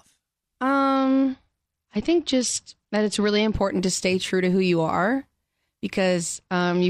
Um, I think just that it's really important to stay true to who you are because um, you